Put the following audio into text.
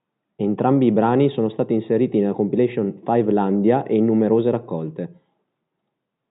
Entrambi i brani sono stati inseriti nella compilation "Fivelandia" e in numerose raccolte.